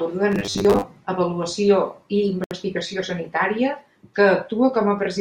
d'Ordenació, Avaluació i Investigació Sanitària, que actua com a